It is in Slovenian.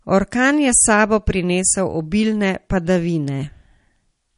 Orkan je s sabo prinesel obilne padavine.